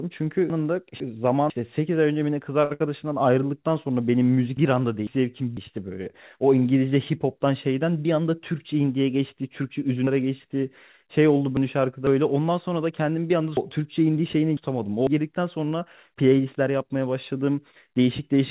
Çünkü zamanında işte sekiz ay önce benim kız arkadaşımdan ayrıldıktan sonra benim müzik zevkim bir anda değişti böyle. O İngilizce hip hop'tan şeyden bir anda Türkçe indie'ye geçti, Türkçe üzünlü şarkılara geçti. Şey oldu böyle. Ondan sonra da kendimi bir anda tutamadım. O Türkçe indie şeyine girdikten sonra playlistler yapmaya başladım. Değişik değişik